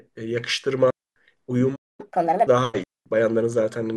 e, yakıştırma, uyum konularında daha iyi. Bayanların zaten